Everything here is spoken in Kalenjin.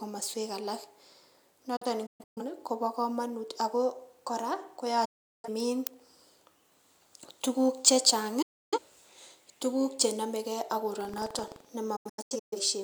komoswek alak, noton imguno nii kobo komonut ako koraa koyoche kemiin tukuk chechangii tukuk chenomegee ak koronoton nemomoche keboishen